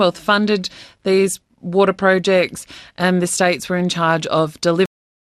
funded these water projects, and um, the states were in charge of delivering